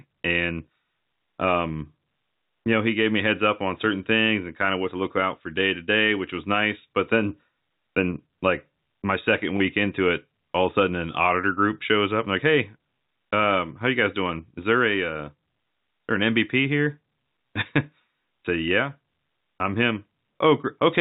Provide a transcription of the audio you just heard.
and um, you know, he gave me heads up on certain things and kind of what to look out for day to day, which was nice. But then, then like my second week into it, all of a sudden an auditor group shows up and like, hey, um, how you guys doing? Is there a uh, there an MVP here? Say yeah, I'm him oh, gr- okay,